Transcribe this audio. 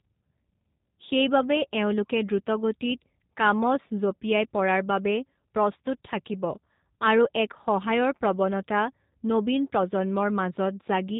সেইবাবে এওঁলোকে দ্ৰুতগতিত কামচ জঁপিয়াই পড়াৰ বাবে প্ৰস্তুত থাকিব আৰু এক সহায়ৰ প্ৰৱণতা নবীন প্ৰজন্মৰ মাজত জাগি